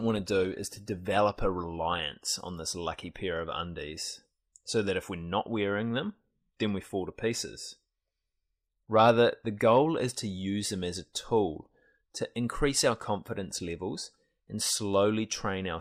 want to do is to develop a reliance on this lucky pair of undies so that if we're not wearing them, then we fall to pieces. Rather, the goal is to use them as a tool to increase our confidence levels and slowly train our